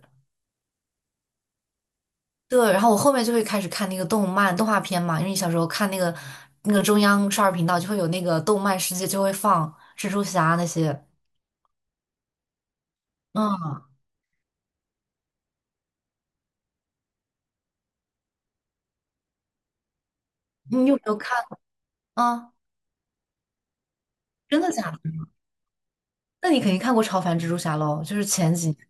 对，然后我后面就会开始看那个动漫动画片嘛，因为你小时候看那个那个中央少儿频道就会有那个动漫世界就会放蜘蛛侠那些，嗯，你有没有看啊？真的假的？那你肯定看过超凡蜘蛛侠喽，就是前几年，